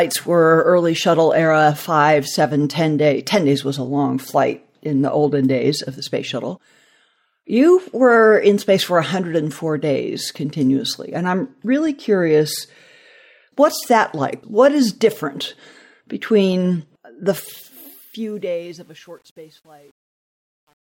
flights were early shuttle era, five, seven, ten day. 10 days was a long flight in the olden days of the space shuttle. You were in space for 104 days continuously. And I'm really curious what's that like? What is different between the few days of a short space flight, five or 10